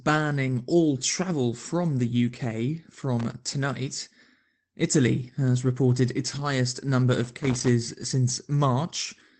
banning all travel from the UK from tonight. Italy has reported its highest number of cases since March,